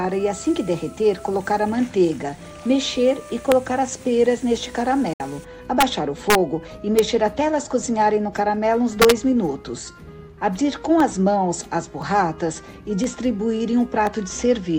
e assim que derreter, colocar a manteiga, mexer e colocar as peras neste caramelo. Abaixar o fogo e mexer até elas cozinharem no caramelo uns dois minutos abrir com as mãos as burratas e distribuir em um prato de servir.